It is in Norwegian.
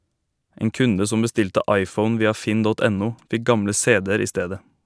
En kunde som bestilte iphone via finn.no fikk gamle cd-er i stedet.